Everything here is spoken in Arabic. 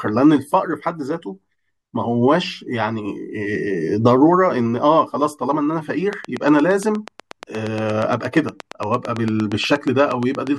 لان الفقر في حد ذاته ما هواش يعني إيه، ضروره ان اه خلاص طالما ان انا فقير يبقى انا لازم آه، ابقى كده او ابقى بال- بالشكل ده او يبقى دي